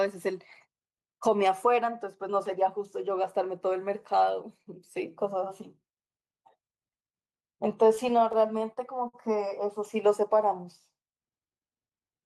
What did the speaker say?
veces él come afuera, entonces pues no sería justo yo gastarme todo el mercado, sí, cosas así. Entonces, si no, realmente como que eso sí lo separamos.